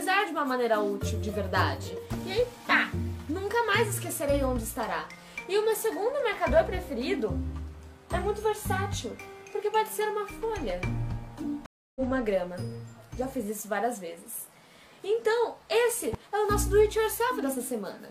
utilizar de uma maneira útil, de verdade? E aí, pá, nunca mais esquecerei onde estará. E o meu segundo marcador preferido é muito versátil, porque pode ser uma folha uma grama. Já fiz isso várias vezes. Então, esse é o nosso do it yourself dessa semana.